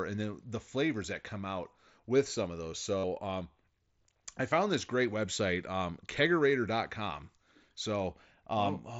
and then the flavors that come out with some of those. So um, I found this great website, um, Kegerator.com. So um, oh.